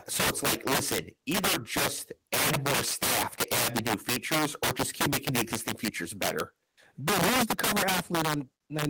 so it's like, listen, either just add more staff to add the new features, or just keep making the existing features better. Ben, who was the cover athlete on